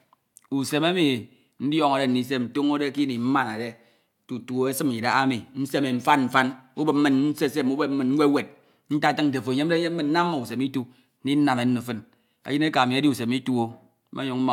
usem ndiọñode ndisem toñọde ke ini mmanade tutu esim idahsmi nsem e mfan mfan udeup min nsesem, ubup min nwewed Nte ofo eyemde yem min nnam ma usem ito ndñayuñ nnam nno fin eyin eka edi usem ito o ooo, menyun mma